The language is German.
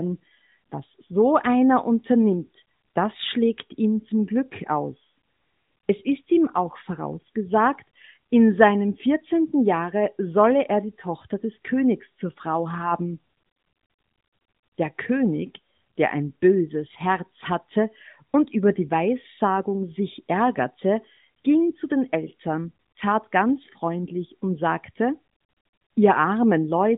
Was so einer unternimmt, das schlägt ihm zum Glück aus. Es ist ihm auch vorausgesagt, in seinem vierzehnten Jahre solle er die Tochter des Königs zur Frau haben. Der König der ein böses Herz hatte und über die Weissagung sich ärgerte, ging zu den Eltern, tat ganz freundlich und sagte Ihr armen